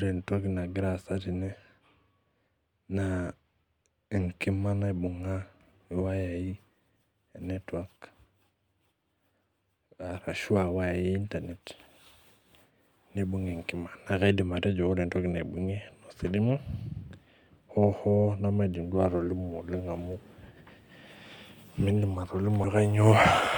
entoki nagira aasa tene na enkika naibunga wayai e internet neibung enkima na kaidim atejo ore entoki naibungie enkima ho duo nimindim atolimu kanyio